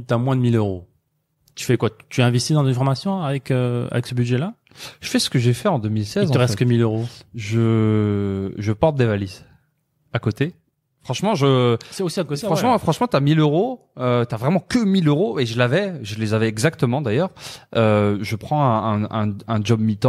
moins de 1000 euros. Tu fais quoi Tu investis dans une formation avec, euh, avec ce budget-là Je fais ce que j'ai fait en 2016. Il te reste que 1000 euros. Je, je porte des valises à côté. Franchement, je. C'est aussi un côté. Franchement, franchement, t'as 1000 euros, euh, t'as vraiment que 1000 euros et je l'avais, je les avais exactement d'ailleurs. Euh, je prends un, un, job mi-temps